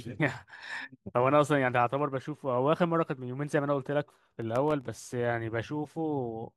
هو انا اصلا يعني اعتبر بشوفه هو اخر مره كانت من يومين زي ما انا قلت لك في الاول بس يعني بشوفه